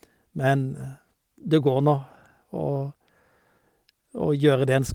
Men det går nå å å gjøre det en